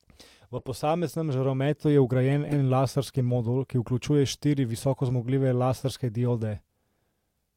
V posameznem žarometu je vgrajen en laserski modul, ki vključuje štiri visokozmogljive laserske diode.